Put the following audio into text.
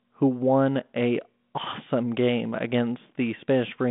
who won a awesome game against the Spanish Spring